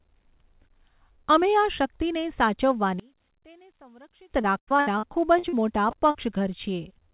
અમે આ શક્તિને સાચવવાના, તેને સંરક્ષિત રાખવાના ખૂબ જ મોટા પક્ષઘર છીએ.